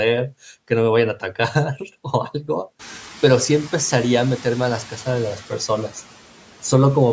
morder, que no me vayan a atacar o algo. Pero sí empezaría a meterme a las casas de las personas, solo como